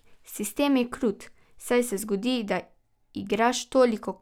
Sistem je krut, saj se zgodi, da igraš toliko,